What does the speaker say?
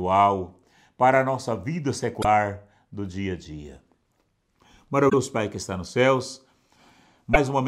espiritual, para a nossa vida secular do dia a dia. Maravilhoso Deus, Pai que está nos céus, mais uma